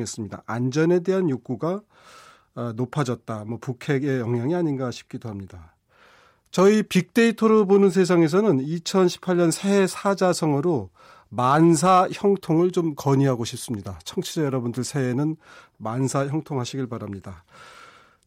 선정했습니다. 안전에 대한 욕구가 어, 높아졌다. 뭐 북핵의 영향이 아닌가 싶기도 합니다. 저희 빅데이터로 보는 세상에서는 2018년 새해 사자성어로 만사 형통을 좀 건의하고 싶습니다. 청취자 여러분들 새해에는 만사 형통하시길 바랍니다.